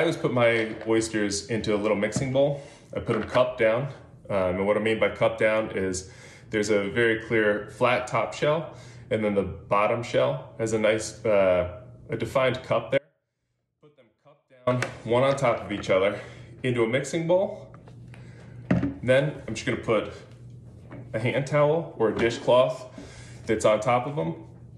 always put my oysters into a little mixing bowl. I put them cup down. Um, and what I mean by cup down is there's a very clear flat top shell, and then the bottom shell has a nice uh, a defined cup down, one on top of each other, into a mixing bowl. Then I'm just gonna put a hand towel or a dishcloth that's on top of them.